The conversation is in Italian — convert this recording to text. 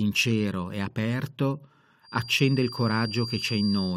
sincero e aperto accende il coraggio che c'è in noi,